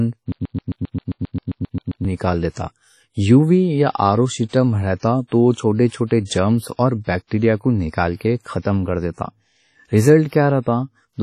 نکال دیتا یووی یا آر او سسٹم رہتا تو وہ چھوٹے چھوٹے جرنز اور بیکٹیریا کو نکال کے ختم کر دیتا ریزلٹ کیا رہتا،